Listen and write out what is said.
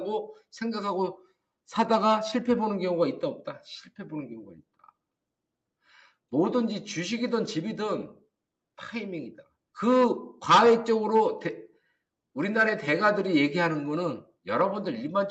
생각하고 사다가 실패 보는 경우가 있다 없다 실패 보는 경우가 있다 뭐든지 주식이든 집이든 타이밍이다 그 과외적으로 대, 우리나라의 대가들이 얘기하는 거는 여러분들 일반적으로